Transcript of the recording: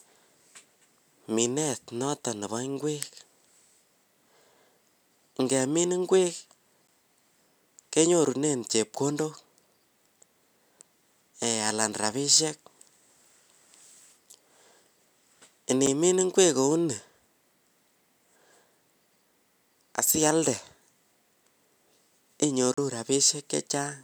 minet noton nebo inkwek kenyorunen chepkondok alan en rabishek, inimin inkwek kouni asialden inyoru rabishek